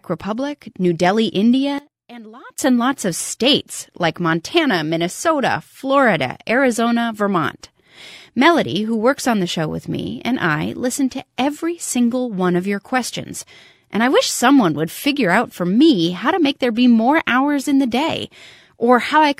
Republic, New Delhi, India, and lots and lots of states like Montana, Minnesota, Florida, Arizona, Vermont. Melody, who works on the show with me, and I listen to every single one of your questions. And I wish someone would figure out for me how to make there be more hours in the day or how I